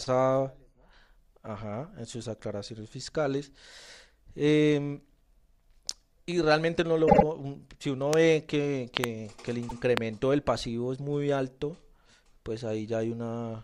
antepasado, ajá, en sus aclaraciones fiscales. Em, Y realmente no lo, si uno ve que, que, que el incremento del pasivo es muy alto, pues ahí ya hay una,